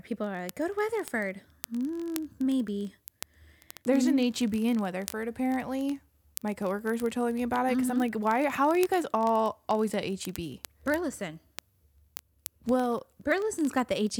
People are like, go to Weatherford. Mm, maybe. There's mm. an HEB in Weatherford, apparently. My coworkers were telling me about it because mm-hmm. I'm like, why? How are you guys all always at HEB? Burleson. Well, Burleson's got the HEB